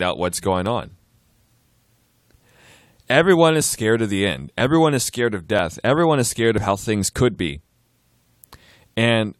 out what's going on. Everyone is scared of the end. Everyone is scared of death. Everyone is scared of how things could be. And